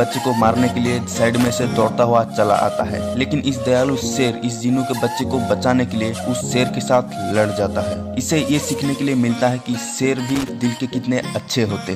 बच्चे को मारने के लिए साइड में से दौड़ता हुआ चला आता है लेकिन इस दयालु शेर इस जीनू के बच्चे को बचाने के लिए उस शेर के साथ लड़ जाता है इसे ये सीखने के लिए मिलता है की शेर भी दिल के कितने अच्छे होते